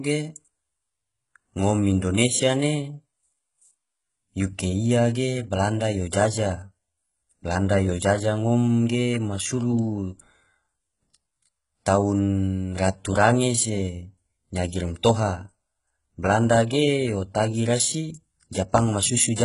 ge ngom indonesia ge yuke iya ge belanda yo jaja balanda yo jaja ngom ge ma suru tahun ratu range se nyagi romtoha balanda ge yo tagi rasi japang ma susu